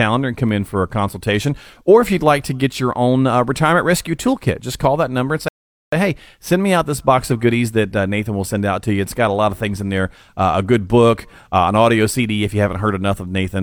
calendar and come in for a consultation. Or if you'd like to get your own uh, retirement rescue toolkit, just call that number and say, hey, send me out this box of goodies that uh, Nathan will send out to you. It's got a lot of things in there uh, a good book, uh, an audio CD if you haven't heard enough of Nathan,